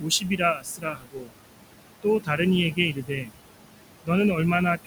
50이라 쓰라 하고 또 다른 이에게 이르되 너는 얼마나